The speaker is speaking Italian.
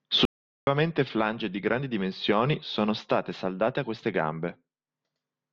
Successivamente flange di grandi dimensioni sono state saldate a queste “gambe”.